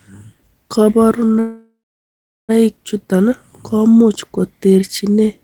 Koborunoik chuton komuch koterchine